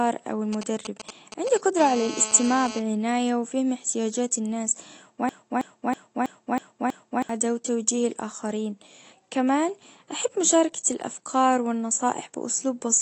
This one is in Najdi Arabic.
او المدرب. عندي قدرة على الاستماع بعناية وفهم احتياجات الناس. وعندي للمساعدة وتوجيه الاخرين. كمان احب مشاركة الافكار والنصائح باسلوب